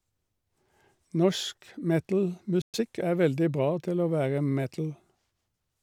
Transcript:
Norsk metalmusikk er veldig bra til å være metal.